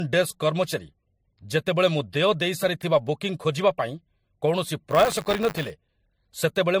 desk କର୍ମଚାରୀ ଯେତେବେଳେ ମୁଁ ଦେୟ ଦେଇସାରିଥିବା ବୁକିଂ ଖୋଜିବାପାଇଁ କୌଣସି ପ୍ରୟାସ କରିନଥିଲେ, ସେତେବେଳେ